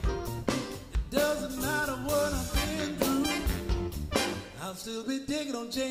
It doesn't matter what I've been through, I'll still be digging on